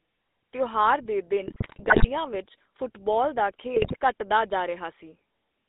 ਤਿਉਹਾਰ ਦੇ ਦਿਨ, ਗਲੀਆ ਵਿਚ ਫੁੱਟਬਾਲ ਦਾ ਖੇਡ ਘਟਦਾ ਜਾ ਰਿਹਾ ਸੀ।